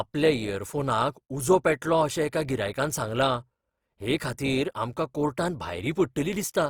आपल्या इयरफोनाक उजो पेटलो अशें एका गिरायकान सांगलां. हे खातीर आमकां कोर्टांत भायरी पडटली दिसता.